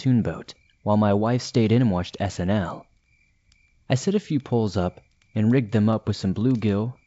boat while my wife stayed in and watched SNL. I set a few poles up and rigged them up with some bluegill